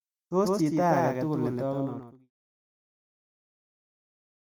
Tos' chito ne taagunot ko kiyai boisyet agetugul ne myee